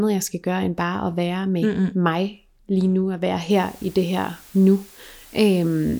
andet, jeg skal gøre, end bare at være med Mm-mm. mig lige nu, at være her i det her nu. Øhm,